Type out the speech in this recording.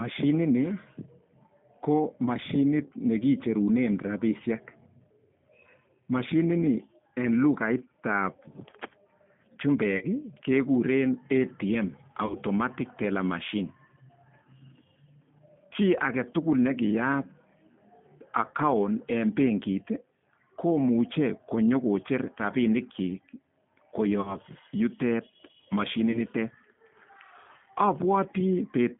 Mashinini ko mashinit nekicherune rapinik. mashinini eng lukait ab chumbek kegure ATM. Automatic Tele Machine Chi ake tugul nekiyat account eng benkit komuchei konyokocher rabinikchi koyob yutet, mashinitet. Abwoti